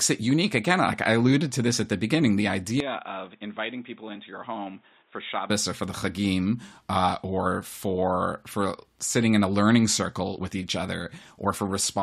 it unique again like i alluded to this at the beginning the idea of inviting people into your home for shabbos or for the chagim uh, or for for sitting in a learning circle with each other or for responding